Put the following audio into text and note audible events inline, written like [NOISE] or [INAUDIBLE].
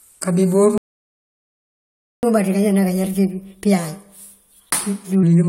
Kabí burënubá ţí kañan aká yër ţí piyay [NOISE] díwëlin ndëmënţ